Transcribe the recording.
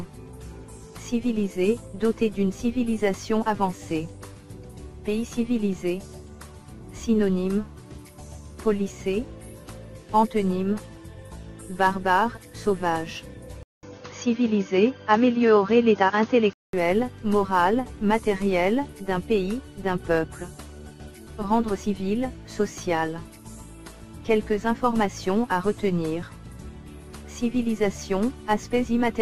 Civilisé, doté d'une civilisation avancée. Pays civilisé. Synonyme. Policé. Antonyme. Barbare, sauvage civiliser, améliorer l'état intellectuel, moral, matériel, d'un pays, d'un peuple. Rendre civil, social. Quelques informations à retenir. Civilisation, aspects